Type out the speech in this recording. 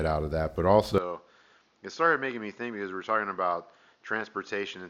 out of that. But also, it started making me think because we're talking about transportation